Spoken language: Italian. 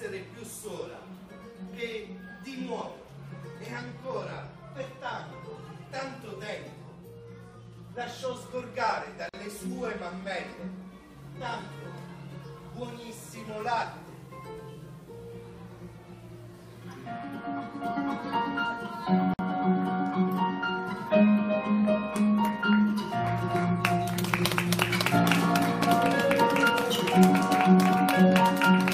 più sola, che di nuovo e ancora per tanto, tanto tempo lasciò sgorgare dalle sue mammelle tanto buonissimo latte Thank you.